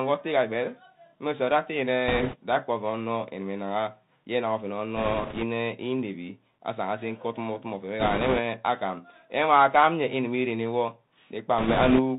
igu utu igaha mmusu atteh dakubor ouen ohor ouen nigaha yeah igaha ouen onor yene inebbi asang senh